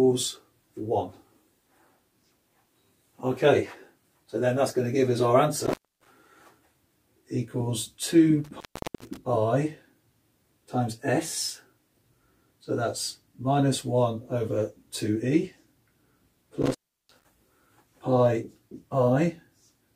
equals 1. Okay, so then that's going to give us our answer equals 2 i times s. So that's minus 1 over 2e pi i